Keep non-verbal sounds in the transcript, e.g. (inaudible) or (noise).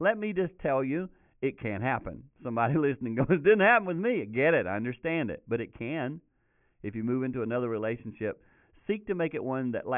Let me just tell you, it can happen. Somebody (laughs) listening goes, It didn't happen with me. I get it. I understand it. But it can. If you move into another relationship, seek to make it one that